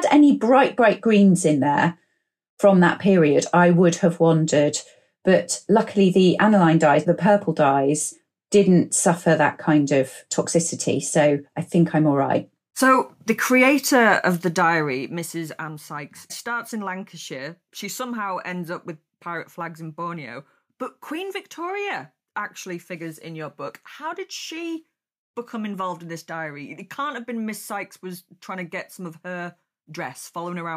any bright, bright greens in there from that period, I would have wondered but luckily, the aniline dyes, the purple dyes, didn't suffer that kind of toxicity. So I think I'm all right. So, the creator of the diary, Mrs. Anne Sykes, starts in Lancashire. She somehow ends up with pirate flags in Borneo. But Queen Victoria actually figures in your book. How did she become involved in this diary? It can't have been Miss Sykes was trying to get some of her dress, following around